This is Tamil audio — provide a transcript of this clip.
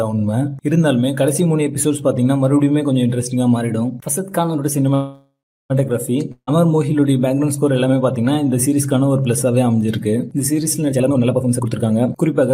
உண்மை இருந்தாலுமே கடைசி மூணு எபிசோட்ஸ் பார்த்தீங்கன்னா மறுபடியுமே கொஞ்சம் இன்ட்ரெஸ்டிங்காக மாறிடும் ஃபசத் கானோட சினிமாட்டோகிராஃபி அமர் மோஹிலுடைய பேக்ரவுண்ட் ஸ்கோர் எல்லாமே பார்த்தீங்கன்னா இந்த சீரிஸ்க்கான ஒரு ப்ளஸ்ஸாகவே அமைஞ்சிருக்கு இந்த சீரிஸ்ல நடிச்ச எல்லாருமே ஒரு நல்ல பர்ஃபார்மன்ஸை கொடுத்துருக்காங்க குறிப்பாக